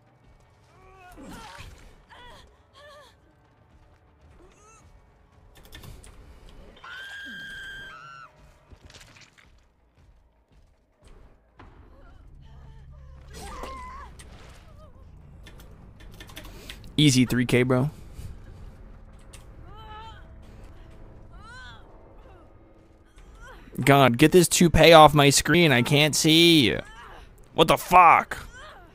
Easy 3K, bro. God, get this toupee off my screen. I can't see. What the fuck?